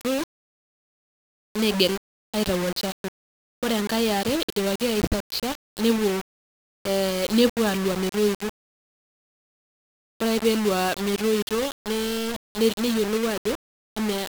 ashu negel aitau olchafu ore enkae eare idipaki aisafishanepuo alua metoito, ore ake pelua metoito piyolou ajo